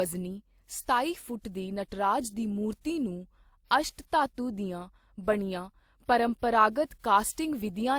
ਵਜ਼ਨੀ, ਸਤਾਈ ਫੁੱਟ ਦੀ ਨਟਰਾਜ ਦੀ ਮੂਰਤੀ ਨੂੰ ਅਸ਼ਟ ਧਾਤੂ ਦੀਆਂ ਬਣੀਆਂ ਪਰੰਪਰਾਗਤ ਕਾਸਟਿੰਗ ਵਿਧੀਆਂ